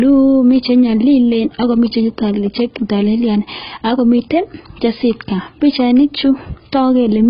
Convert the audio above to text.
blue mii chenyolilen ak komii chetolelion ak komiten chesitkam, pichaini chuu tokuu kelee